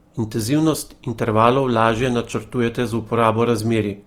Intenzivnost intervalov lažje načrtujete z uporabo razmerij.